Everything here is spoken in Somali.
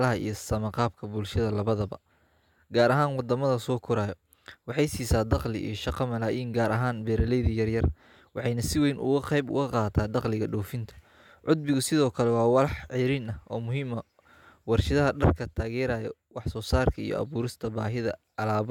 dhaqaalaha Soomaaliya kaalin weyn ka qaata, gaar ahaan gobollada dhexe iyo kuwa koonfureed. Suufku waa geed dhir ah oo leh dhar cad oo jilicsan oo laga sameeyo maro iyo dhar kala duwan. Beeraha suufka waxaa lagu beeraa dhulka dhoobada